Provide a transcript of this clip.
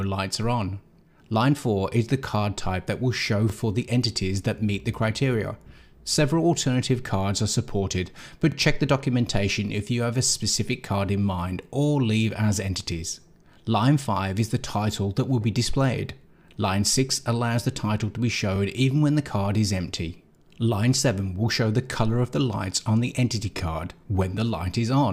lights are on. Line 4 is the card type that will show for the entities that meet the criteria. Several alternative cards are supported, but check the documentation if you have a specific card in mind or leave as entities. Line 5 is the title that will be displayed. Line 6 allows the title to be shown even when the card is empty. Line 7 will show the colour of the lights on the entity card when the light is on.